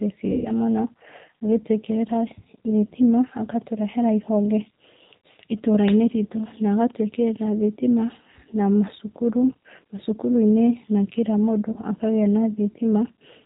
agĩtwĩciria mũno na gũtwĩkĩrĩra thitima, agatũrehera ihonge na agatwĩkĩrĩra thitima na macukuru-inĩ na kila mũndũ akagĩa na thitima